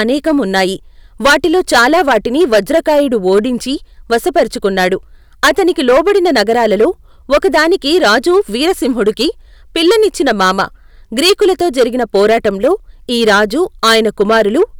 అనేకం ఉన్నాయి, వాటిలో చాలా వాటిని వజ్రకాయుడు ఓడించి, వశపరుచుకున్నాడు, అతనికి లోబడిన నగరాలలో, ఒకదానికి రాజు వీరసింహుడికి, పిల్లనిచ్చిన మామ, గ్రీకులతో జరిగిన పోరాటంలో, ఈ రాజూ ఆయన కుమారులు,